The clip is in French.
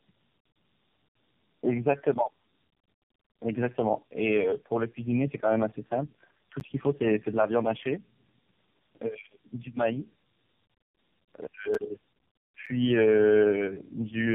Exactement, exactement. Et euh, pour le cuisiner, c'est quand même assez simple. Tout ce qu'il faut, c'est, c'est de la viande hachée, euh, du maïs, euh, puis euh, du,